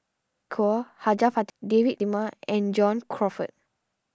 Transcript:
David Kwo Hajjah Fatimah and John Crawfurd